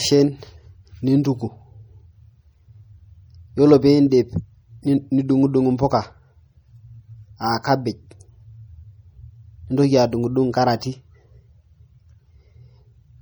ingwashen nintuku. Ore pee indipip nidung'udung' impoka a cabbage, nintoki adung'udung' inkarati,